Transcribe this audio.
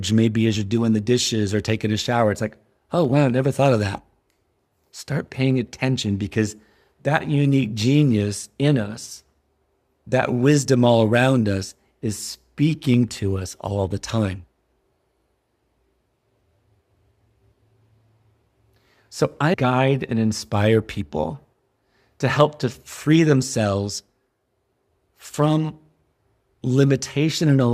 Maybe as you're doing the dishes or taking a shower, it's like, oh, wow, I never thought of that. Start paying attention because that unique genius in us, that wisdom all around us, is speaking to us all the time. So I guide and inspire people to help to free themselves from limitation in all